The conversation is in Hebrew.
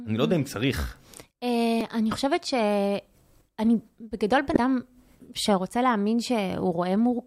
אני לא יודע אם צריך. אה, אני חושבת ש... אני בגדול בן אדם שרוצה להאמין שהוא רואה